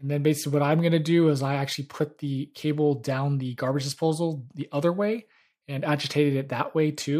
And then basically what I'm going to do is I actually put the cable down the garbage disposal the other way and agitated it that way too.